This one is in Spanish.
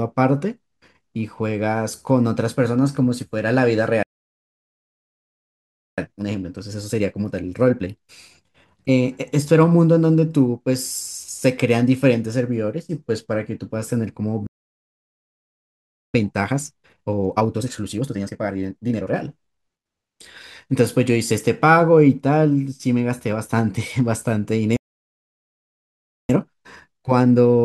aparte y juegas con otras personas como si fuera la vida real, un ejemplo, entonces eso sería como tal el roleplay. Eh, e- esto era un mundo en donde tú, pues, se crean diferentes servidores y pues para que tú puedas tener como ventajas o autos exclusivos, tú tenías que pagar din- dinero real. Entonces, pues yo hice este pago y tal, sí me gasté bastante, bastante dinero. Cuando